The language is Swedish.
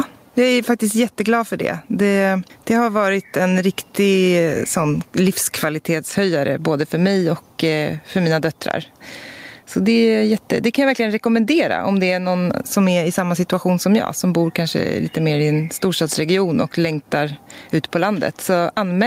jag är faktiskt jätteglad för det. det. Det har varit en riktig eh, sån livskvalitetshöjare både för mig och för mina döttrar. Så det, är jätte, det kan jag verkligen rekommendera om det är någon som är i samma situation som jag som bor kanske lite mer i en storstadsregion och längtar ute på landet. Så anmäl